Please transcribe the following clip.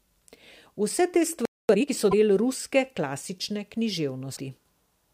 Vse te stvari, ki so del ruske klasične književnosti.